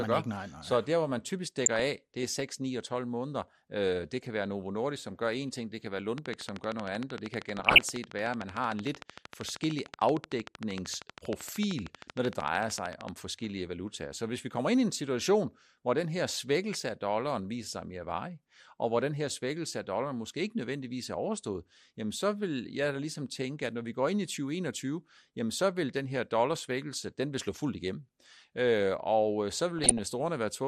man gør. Ikke, nej, nej. Så der, hvor man typisk dækker af, det er 6, 9 og 12 måneder. Øh, det kan være Novo Nordisk, som gør en ting, det kan være Lundbæk, som gør noget andet, og det kan generelt set være, at man har en lidt forskellig afdæknings profil, når det drejer sig om forskellige valutaer. Så hvis vi kommer ind i en situation, hvor den her svækkelse af dollaren viser sig mere vej, og hvor den her svækkelse af dollaren måske ikke nødvendigvis er overstået, jamen så vil jeg da ligesom tænke, at når vi går ind i 2021, jamen så vil den her dollarsvækkelse, den vil slå fuldt igennem. Øh, og øh, så vil investorerne være